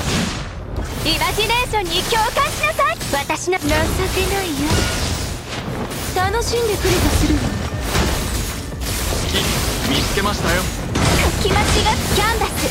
イマジネーションに共感しなさい私の情けないよ楽しんでくれとするわ好き見つけましたよ書き間違キャンバス